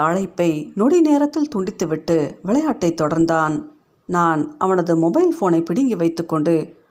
அழைப்பை நொடி நேரத்தில் துண்டித்துவிட்டு விளையாட்டை தொடர்ந்தான் நான் அவனது மொபைல் ஃபோனை பிடுங்கி வைத்துக்கொண்டு